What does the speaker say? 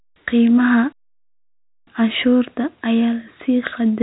Khiyaamada cashuuraha ayaa sii